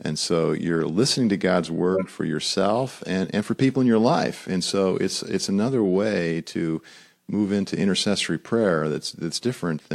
And so you're listening to God's word for yourself and, and for people in your life. And so it's it's another way to move into intercessory prayer that's that's different